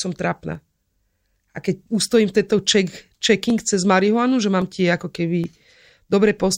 som trapná. A keď ustojím tento check, checking cez marihuanu, že mám tie ako keby dobré postoje,